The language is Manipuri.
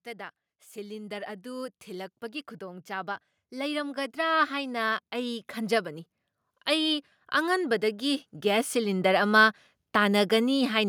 ꯁꯤꯂꯤꯟꯗꯔ ꯑꯗꯨ ꯊꯤꯟꯂꯛꯄꯒꯤ ꯈꯨꯗꯣꯡꯆꯥꯕ ꯂꯩꯔꯝꯒꯗꯔꯥ ꯍꯥꯏꯅ ꯑꯩ ꯈꯟꯖꯕꯅꯤ ꯫ ꯑꯩ ꯑꯉꯟꯕꯗꯒꯤ ꯒꯦꯁ ꯁꯤꯂꯤꯟꯗꯔ ꯑꯃ ꯇꯥꯅꯒꯅꯤ ꯍꯥꯏꯅ